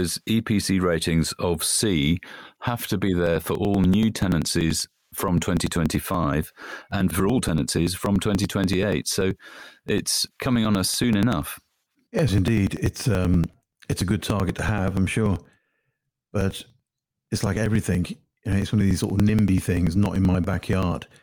those EPC ratings of C have to be there for all new tenancies from 2025 and for all tenancies from 2028. So it's coming on us soon enough. Yes, indeed. It's um, it's a good target to have, I'm sure. But it's like everything. You know, it's one of these sort of NIMBY things, not in my backyard.